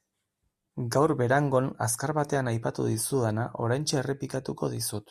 Gaur Berangon azkar batean aipatu dizudana oraintxe errepikatuko dizut.